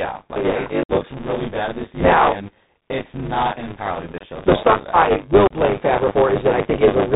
Yeah, like yeah. It, it, looks really bad this year, now, and it's not entirely this show's. The stuff I will blame Favreau for is that I think he has a